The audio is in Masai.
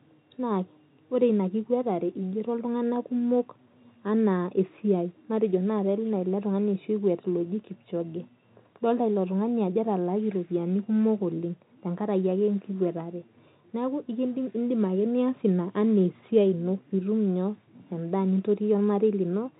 naa ore ena kikwatare eshoo iltung'ana kumok esiai matejo naaji ena ele tung'ani oshi okwet oji kipchoge edol elo tung'ani Ajo etalakie ropiani kumok oleng tenkaraki ake enkikwatare neeku edimake nias ena enaa esiai eno pee etum endaa nintotie ormarei lino